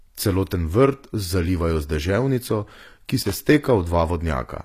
Celoten vrt zalivajo z deževnico, ki se steka v dva vodnjaka.